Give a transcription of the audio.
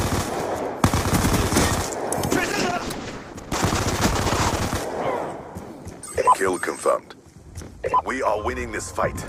Kill confirmed. We are winning this fight.